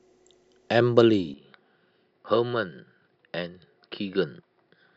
Amberly Herman and Keegan